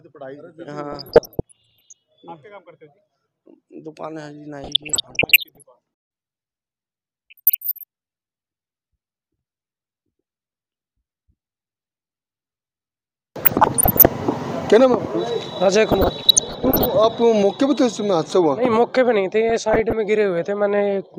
तो पढ़ाई हाँ आप क्या काम करते हो जी दुकान है जी नाई की अपन क्या नाम है अजय कुमार तो आप मौके पर थे तो हादसा हुआ नहीं मौके पर नहीं थे ये साइड में गिरे हुए थे मैंने